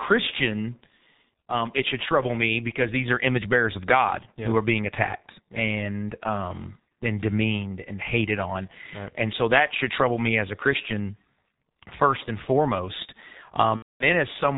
Christian, um, it should trouble me because these are image bearers of God yeah. who are being attacked yeah. and um, and demeaned and hated on, right. and so that should trouble me as a Christian first and foremost. Um, then as someone